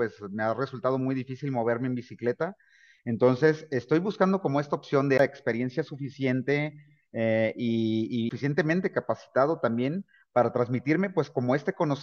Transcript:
pues me ha resultado muy difícil moverme en bicicleta. Entonces, estoy buscando como esta opción de la experiencia suficiente eh, y, suficientemente capacitado también para transmitirme pues como este